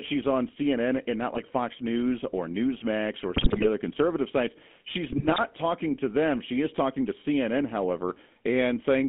she's on CNN and not like Fox News or Newsmax or some of the other conservative sites. She's not talking to them. She is talking to CNN, however, and saying